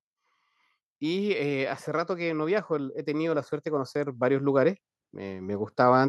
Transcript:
y eh, hace rato que no viajo, El- he tenido la suerte de conocer varios lugares, Eh, me gustaba